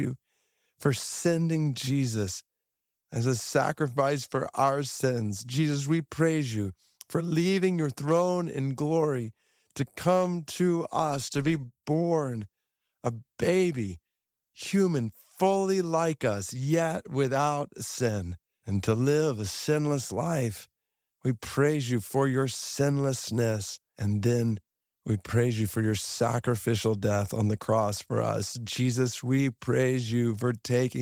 you for sending Jesus as a sacrifice for our sins. Jesus, we praise you for leaving your throne in glory to come to us, to be born a baby, human, fully like us, yet without sin and to live a sinless life. We praise you for your sinlessness. And then we praise you for your sacrificial death on the cross for us. Jesus, we praise you for taking